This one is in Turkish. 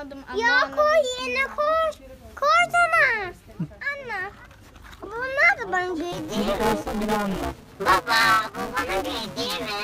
Ya koy yerine koy. Kocaman. Anne. Bunlar da bana göre değil Biri mi? Elsa biri Anna. Baba bu bana göre değil mi?